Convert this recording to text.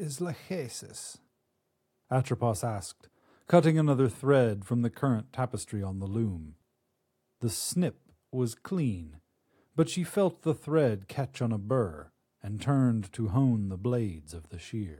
is Lachesis? Atropos asked, cutting another thread from the current tapestry on the loom. The snip was clean, but she felt the thread catch on a burr and turned to hone the blades of the shears.